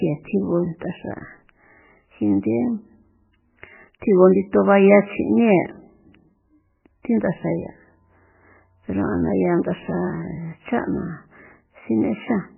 thji gu ndaxra jinthe tjigu ndito baya xinie' thi ndaxa ya pero a na ya ndaxa xa'na sinexan.